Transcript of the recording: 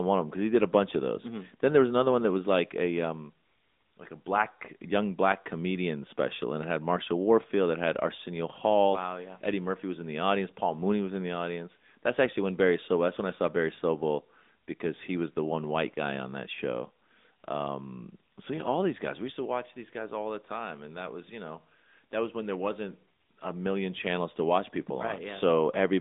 one of them because he did a bunch of those. Mm-hmm. Then there was another one that was like a um, like a black young black comedian special, and it had Marsha Warfield, it had Arsenio Hall, wow, yeah. Eddie Murphy was in the audience, Paul Mooney was in the audience. That's actually when Barry Sobel. That's when I saw Barry Sobel because he was the one white guy on that show. Um, so yeah, all these guys. We used to watch these guys all the time, and that was you know that was when there wasn't a million channels to watch people right, on. Yeah. So everybody